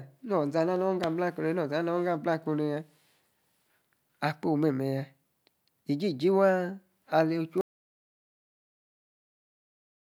nor izana a na-winggo ablee akanya no-zana na-winggo ablee akunya-akpo memeya. ijijie waa. ale-echu.